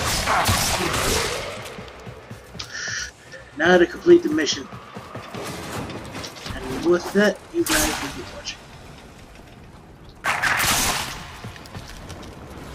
Now to complete the mission. And with that, you guys will be watching.